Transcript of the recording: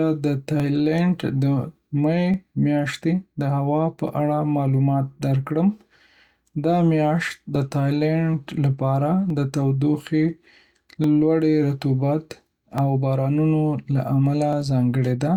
د تایلنډ د می میاشتې د هوا په اړه معلومات درکړم. دا میاشت د تایلنډ لپاره د تودوخې، لوړې رطوبت، او بارانونو له امله ځانګړې ده،